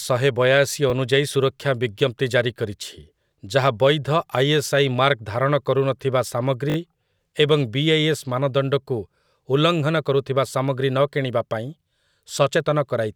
ଶହେ ବୟାଶି ଅନୁଯାୟୀ ସୁରକ୍ଷା ବିଜ୍ଞପ୍ତି ଜାରି କରିଛି, ଯାହା ବୈଧ ଆଇ.ଏସ୍.ଆଇ.ମାର୍କ ଧାରଣ କରୁ ନଥିବା ସାମଗ୍ରୀ ଏବଂ ବି.ଆଇ.ଏସ୍. ମାନଦଣ୍ଡକୁ ଉଲ୍ଲଙ୍ଘନ କରୁଥିବା ସାମଗ୍ରୀ ନ କିଣିବା ପାଇଁ ସଚେତନ କରାଇ